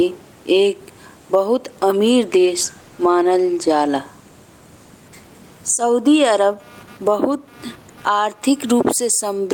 एक बहुत अमीर देश मानल जाला। सऊदी अरब बहुत आर्थिक रूप से समृद्ध